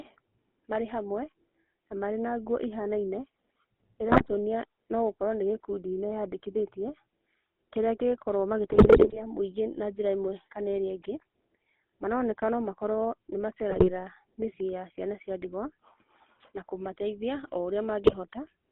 marĩ hamwe, na marĩ na nguo ihanaine, ĩratuonia no gũkorwo nĩ gĩkundi meyandĩkithĩtie, kĩrĩa kĩngĩkorwo magĩteithĩrĩria mũingĩ na njĩra ĩmwe kana ĩrĩa ĩngĩ, maroneka no makorwo nĩ maceragĩra mĩciĩ ya ciana cia ndigwa, na kũmateithia o ũrĩa mangĩhota.